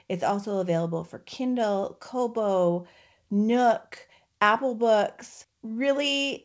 It's also available for Kindle, Kobo, Nook, Apple Books. Really,